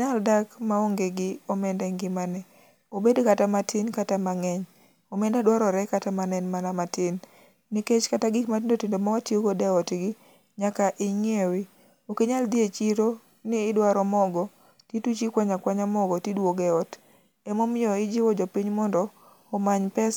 nyal dak maonge gi omenda e ngimane. Obed kata matin kata mang'eny. Omenda dwarore ma kata en mana matin. Nikech gik matindo tindo mwa tiyogodo e ot gi, nyaka ing'iewi. Ok inyal dhi e chiro ni idwaro mogo tituch ikwanyo akwanya mogo tiduogo e ot. Ema omiyo ijiwo jopiny mondo omany pesa